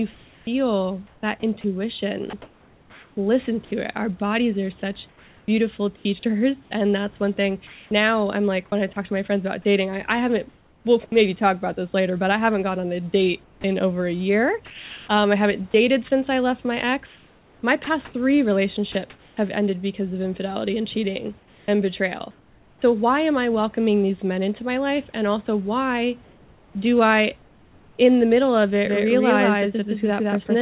you feel that intuition, listen to it. Our bodies are such beautiful teachers. And that's one thing. Now I'm like, when I talk to my friends about dating, I, I haven't, we'll maybe talk about this later, but I haven't gone on a date in over a year. Um, I haven't dated since I left my ex. My past three relationships have ended because of infidelity and cheating and betrayal. So, why am I welcoming these men into my life? And also, why do I, in the middle of it, realize that this is who that person is, but